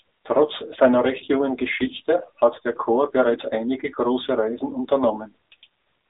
Trotz seiner recht jungen Geschichte hat der Chor bereits einige große Reisen unternommen.